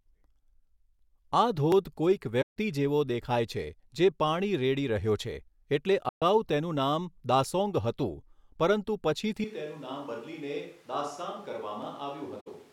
આ ધોધ કોઈક વ્યક્તિ જેવો દેખાય છે જે પાણી રેડી રહ્યો છે એટલે અગાઉ તેનું નામ 'દાસોન્ગ' હતું પરંતુ પછીથી તેનું નામ બદલીને 'દાસ્સામ' કરવામાં આવ્યું હતું.